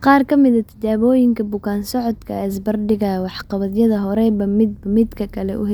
Qaar ka mid ah tijaabooyinka bukaan-socodka ayaa isbarbar dhigaya waxqabadyada horayba midba midka kale u